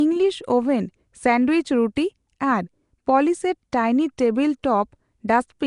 English oven sandwich ᱨᱩᱴᱤ ᱟᱨ polished dining table top dustbin